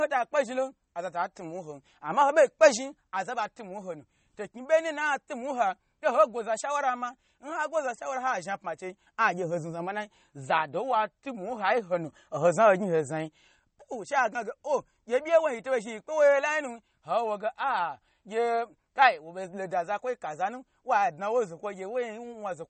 nhota kpezhin hon azata tumuci n hom amma n hoɓei kpe zhni aza ba tumwui n honu to knyi ɓei nu naye atu mwui n hisa? To hogwo za shawara ha zhni apma n chei a yehi zna zna manai zado watu mwui nai honu ohozna nho gnyi hoi znai u-u sha gnage o gye ɓyi yewoin yi tobo zhi yi kpe woye lai nu howoge ah gye kai wo ɓei loda zakwoi kazamu wa dna wo n zokwo gye woin wna zokwoyi